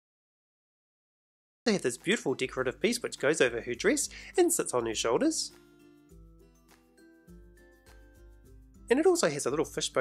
also have this beautiful decorative piece which goes over her dress and sits on her shoulders. And it also has a little fishbone